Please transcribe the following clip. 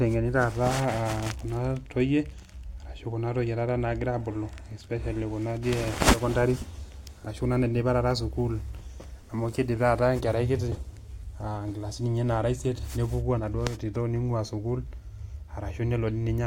teniteng'eni taata aa kuna toyie arashu kuna toyie taata nagira aabulu especially kuna dii e secondary, arashu kuna naidipa taata sukuul amu kiidip taata enkerai kiti aa nkilisani ninye nara isiet nepuku enaduo tito ning'ua sukuul arashu nelo ninye